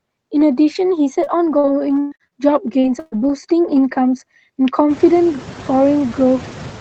in addition he said ongoing job gains are boosting incomes and confidence foreign growth